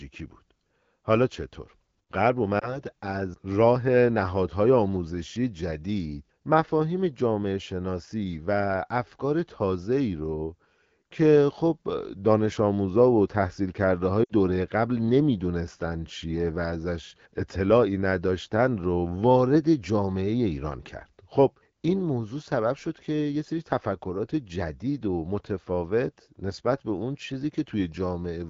بود حالا چطور؟ غرب اومد از راه نهادهای آموزشی جدید مفاهیم جامعه شناسی و افکار تازه ای رو که خب دانش آموزا و تحصیل کرده های دوره قبل نمیدونستن چیه و ازش اطلاعی نداشتن رو وارد جامعه ایران کرد خب این موضوع سبب شد که یه سری تفکرات جدید و متفاوت نسبت به اون چیزی که توی جامعه